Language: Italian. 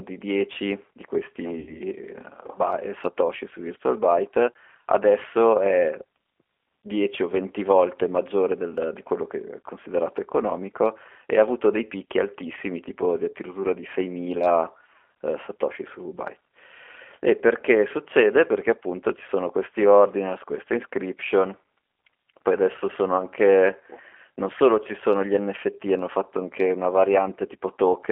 di 10 di questi uh, Satoshi su VirtualByte, adesso è 10 o 20 volte maggiore del, di quello che è considerato economico e ha avuto dei picchi altissimi, tipo addirittura di 6.000 uh, eh, Satoshi su byte. E perché succede? Perché appunto ci sono questi ordinals, queste inscription, poi adesso sono anche non solo ci sono gli NFT, hanno fatto anche una variante tipo token.